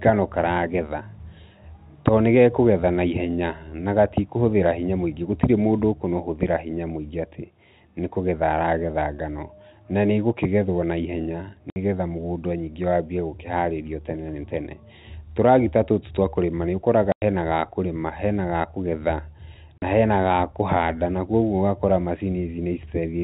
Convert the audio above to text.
ngano karagetha. To nĩ gekũgetha naihenya, na gatikũhũthĩra hinya mũingĩ, gũtirĩ mũndũ ũkũhũthĩra hinya mũingĩ atĩ nĩ kũgetha aragetha ngano. Na nĩ igũkĩgethwo naihenya nĩgetha mũgũnda ningĩ wambie gũkĩharĩrio tene nĩ tene. Tũragita tũtũ twa kũrĩma nĩ ũkoraga hena ga kũrĩma, hena ga kũgetha, na hena ga kũhanda. Na kũguo ũgakora macini ici nĩ citeithĩtie